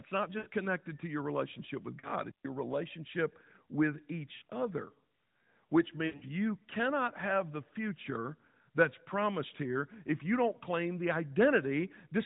That's not just connected to your relationship with God, it's your relationship with each other, which means you cannot have the future that's promised here if you don't claim the identity